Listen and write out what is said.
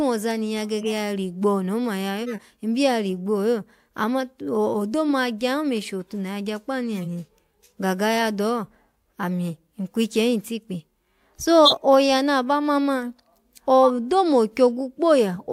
woza ni nyya gege ya rigbo ni oma lalo nbi ya rigbo yo amma odo magyan ome shotu na yagya kpawa ya ni? Gaga ya do, ami nkwikye hin itikp so, oya na ba ma man, odo mo kyogwu kpoya,